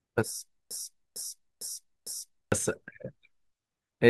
بس بس